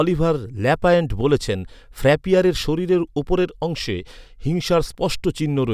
Oliver Lapointe বলেছেন, ফ্র্যাপিয়ারের শরীরের উপরের অংশে "হিংসার স্পষ্ট চিহ্ন"